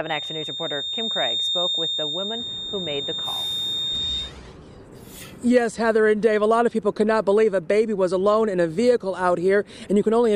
Action News reporter Kim Craig spoke with the woman who made the call. Yes, Heather and Dave, a lot of people could not believe a baby was alone in a vehicle out here, and you can only